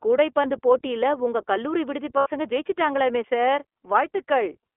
கூடைப்பந்து போட்டியில உங்க கல்லூரி விடுதிப் பசங்க ஜெயிச்சுட்டாங்களாமே சார்... வாழ்த்துகள்.